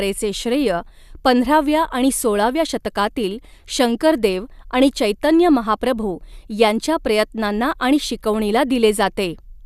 श्रेय, पंधराव्या आणि सोळाव्या शतकांतील शंकरदेव आणि चैतन्य महाप्रभू यांच्या प्रयत्नांना आणि शिकवणीला दिले जाते.